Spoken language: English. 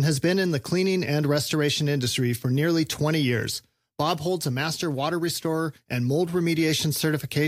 has been in the cleaning and restoration industry for nearly 20 years. Bob holds a Master Water Restorer and Mold Remediation certification